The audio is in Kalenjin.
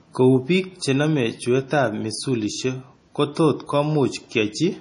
Kou, bik chename chuetab misulishek ko tot komuch kyachi